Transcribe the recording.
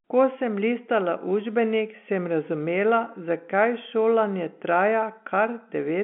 Ko sem listala učbenik, sem razumela, zakaj šolanje traja kar devet